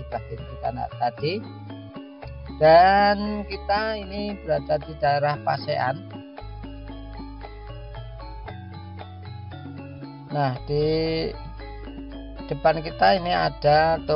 bagian kita tadi. Dan kita ini berada di daerah Pasean. Nah, di depan kita ini ada